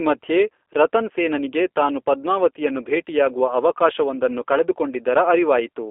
ಮಧ್ಯೆ, ರತನ್ ಸೇನನಿಗೆ ತಾನು ಪದ್ಮಾವತಿಯನ್ನು ಭೇಟಿಯಾಗುವ ಅವಕಾಶವೊಂದನ್ನು ಕಳೆದುಕೊಂಡಿದ್ದರ ಅರಿವಾಯಿತು.